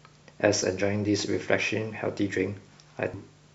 as enjoying this refreshing healthy drink I thought you